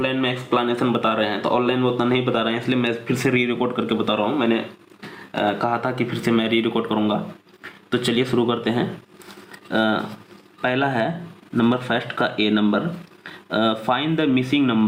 offline में explanation बता रहे हैं तो ऑनलाइन में उतना नहीं बता रहे हैं इसलिए मैं फिर से री रिकॉर्ड करके बता रहा हूँ मैंने आ, कहा था कि फिर से मैं री रिकॉर्ड करूँगा तो चलिए शुरू करते हैं आ, पहला है नंबर फर्स्ट का A number find the missing number